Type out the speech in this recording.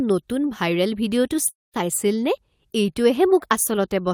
নতুন ভাইৰেল ভিডিঅ'টো চাইছিলনে? এইটোৱেহে মোক আচলতে